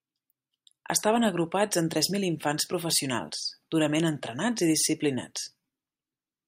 Estaven agrupats en tres mil infants professionals, durament entrenats i disciplinats.